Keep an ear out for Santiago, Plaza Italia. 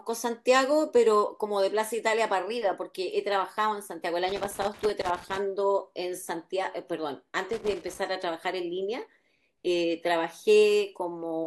Santiago, pero como de Plaza Italia para arriba, porque he trabajado en Santiago. El año pasado estuve trabajando en Santiago, eh, perdón, antes de empezar a trabajar en línea, eh, trabajé como